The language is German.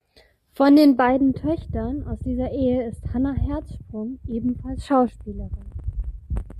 Von den beiden Töchtern aus dieser Ehe ist Hannah Herzsprung ebenfalls Schauspielerin.